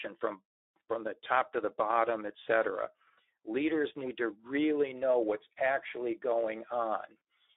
from from the top to the bottom, et cetera. Leaders need to really know what's actually going on.